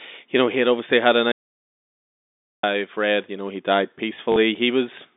you know, he had obviously had a nice I've read, you know, he died peacefully. He was